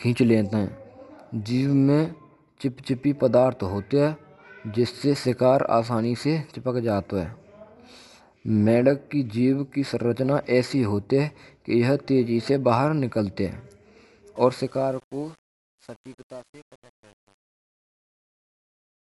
khinch leta hai. Jeev mein chip- chipe padaarath hoat hain. Jisee shikaar aasaani se chipak jaat hai Maidam kee jeb kee rachana aisee hotee hai ki ye tejee se baahar nikalate hain. Aur shikaar ko sateekta se pakad lete hain. Jeev ka